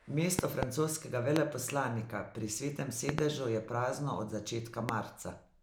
Mesto francoskega veleposlanika pri Svetem sedežu je prazno od začetka marca.